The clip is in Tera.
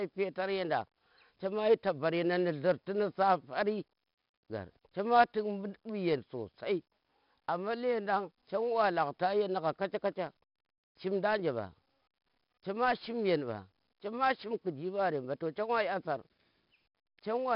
yi petar yenda chema yi tabar ni dlurti ni sapari kap ghar chema tuk mundi mbu yend sosai amma lendam chem wa lokta yen ni ghaa kacha kacha shimdi anje ɓa, chema shim yeng mba chema shim kuji mbarem mba to chem wa yi asar chem wa